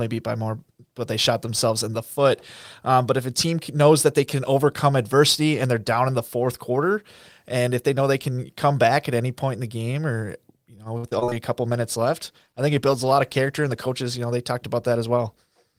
beat by more but they shot themselves in the foot. Um, but if a team knows that they can overcome adversity and they're down in the fourth quarter, and if they know they can come back at any point in the game or you know with only a couple minutes left, I think it builds a lot of character. And the coaches, you know, they talked about that as well.